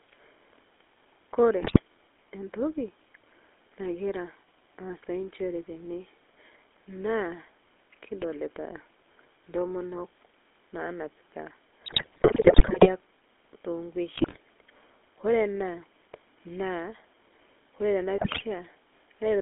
Kore entokii nagiraa aasayu enshere tene naa kidolitaa ntomonok naanapita matejo nkariak to nkweshi kore ena naa kore tana pichaa neitodol